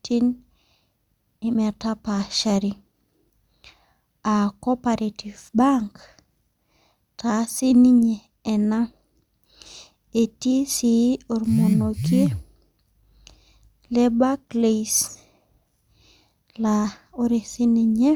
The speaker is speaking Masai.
metapaashari, aa cooperative bank taa sininye ena. Etii sii olmonokie le barclays naa ore sii ninye